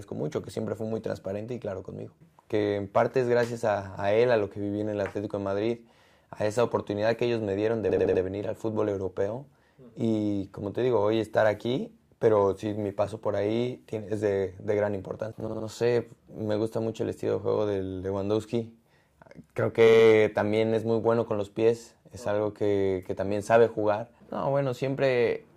mucho, que siempre fue muy transparente y claro conmigo. Que en parte es gracias a, a él, a lo que viví en el Atlético de Madrid, a esa oportunidad que ellos me dieron de venir al fútbol europeo, y como te digo, hoy estar aquí, pero sí mi paso por ahí tiene, es de, gran importancia. No sé, me gusta mucho el estilo de juego de Lewandowski. Creo que también es muy bueno con los pies, es algo que, que también sabe jugar. No, bueno, siempre